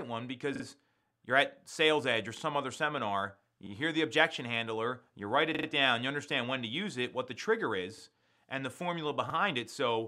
one because you're at Sales Edge or some other seminar, you hear the objection handler, you write it down, you understand when to use it, what the trigger is, and the formula behind it. So